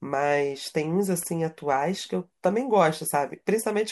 Mas tem uns assim atuais que eu também gosto, sabe? Principalmente